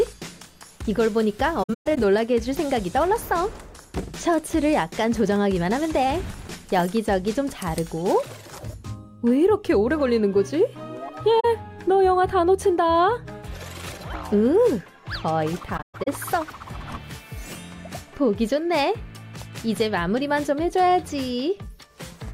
이걸 보니까 엄마를 놀라게 해줄 생각이 떠올랐어. 셔츠를 약간 조정하기만 하면 돼. 여기저기 좀 자르고. 왜 이렇게 오래 걸리는 거지? 예, 너 영화 다 놓친다. 으, 거의 다 됐어. 보기 좋네. 이제 마무리만 좀 해줘야지.